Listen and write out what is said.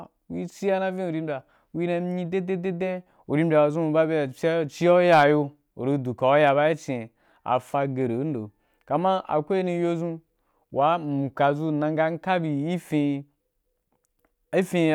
u rí cia na vīn u ri mbya ri na myi dei dei dei dei dei u ri mbya wa ʒun fye u rí cì u ya yo u du ka u ra ba i cín ye afa gyere u gìn ndo. Kamakwai wanì yo zun wa m kpazu m na nga m kebi yi fi, gi fi